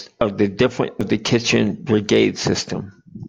of the different of the kitchen brigade system.